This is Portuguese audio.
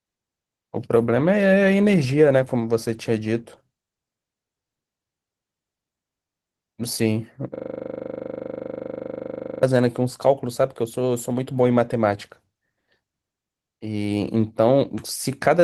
O problema é a energia, né, como você tinha dito. Sim, fazendo aqui uns cálculos, sabe, que eu sou, eu sou muito bom em matemática. E então, se cada